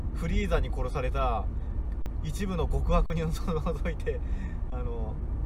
フリーザに殺された一部の極悪人を除いてあの